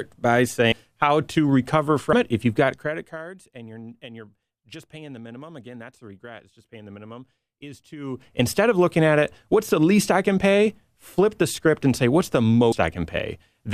by saying how to recover from it. If you've got credit cards and you're and you're just paying the minimum, again, that's the regret. It's just paying the minimum. Is to instead of looking at it, what's the least I can pay? Flip the script and say, what's the most I can pay?